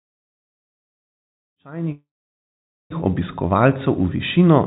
Knjige spominov običajnih obiskovalcev v višino